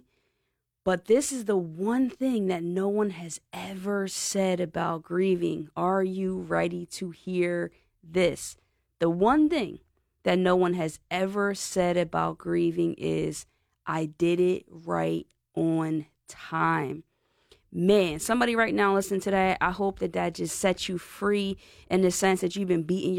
But this is the one thing that no one has ever said about grieving. Are you ready to hear this? The one thing that no one has ever said about grieving is, I did it right on time. Man, somebody right now listen to that. I hope that that just sets you free in the sense that you've been beating